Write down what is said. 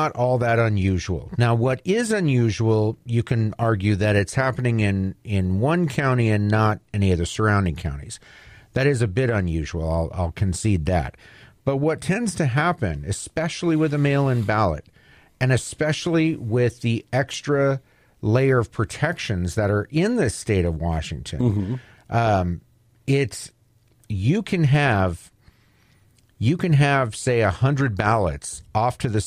all that unusual. Now, what is unusual, you can argue that it's happening in, in one county and not any of the surrounding counties. That is a bit unusual. I'll, I'll concede that. But what tends to happen, especially with a mail in ballot, and especially with the extra layer of protections that are in the state of Washington, mm-hmm. um, it's you can have you can have say a hundred ballots off to the